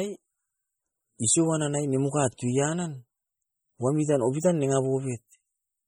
nai nisoan nanai niomukat tuianan. Wamit tan opitan nanga poupit